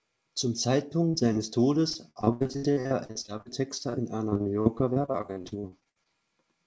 Zum Zeitpunkt seines Todes arbeitete er als Werbetexter in einer New Yorker Werbeagentur.